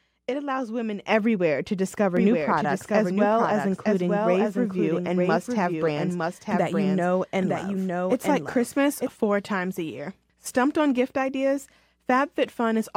It allows women everywhere to discover new products as well as including rave review and must have brands that you know and love. It's like Christmas four times a year. Stumped on gift ideas? FabFitFun is